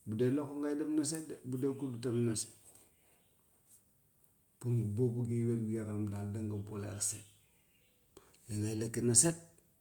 bu dee ndox bi ngay def na set de, bu dee kudd tamit na set, pour boo buggee wér-gu-yaram daal danga boole ak set. Li ngay lekk na set,